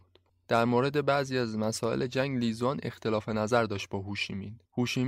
شد. در مورد بعضی از مسائل جنگ لیزوان اختلاف نظر داشت با هوشیمین. هوشیمین